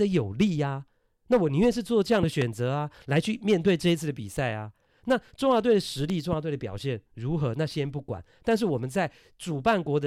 的有利呀。那我宁愿是做这样的选择啊，来去面对这一次的比赛啊。那中华队的实力、中华队的表现如何？那先不管，但是我们在主办国的